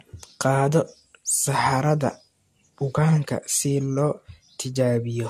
Qaado saxarada bukaanka si loo tijaabiyo.